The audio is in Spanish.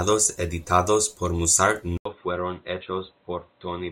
editados por Musart no fueron hechos por Tony